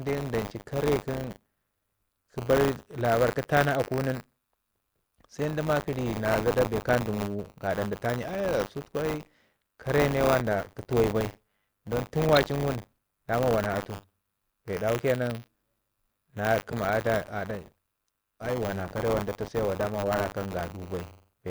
dancu kare kə barik labarr kə tana aku nin se nda maki riin na zada bee ka dən gu daɗa da tani don su ai kare ne mi kə tuwayu ba. Don tun waci gun wana atu bee dawu ke nan na kəma adla aɗa ai wana. Kare wa daman nda tasewa daman wa rakan gaɗau bai. Bee